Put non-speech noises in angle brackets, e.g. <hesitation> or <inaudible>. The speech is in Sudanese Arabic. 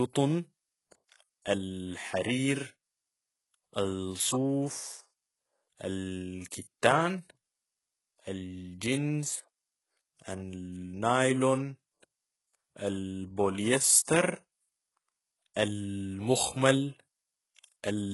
الحرير، الصوف، ال- <hesitation> كتان، الجنز، النيلون، البوليستر، المخمل،